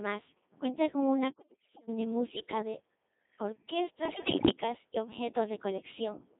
Además, cuenta con una colección de música de orquestas típicas y objetos de colección.